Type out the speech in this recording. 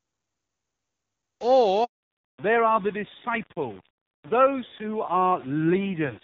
Or there are the disciples, those who are leaders